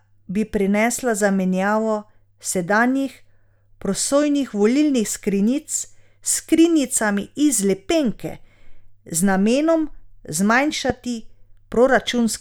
bi prinesla zamenjavo sedanjih prosojnih volilnih skrinjic s skrinjicami iz lepenke, z namenom zmanjšati proračunske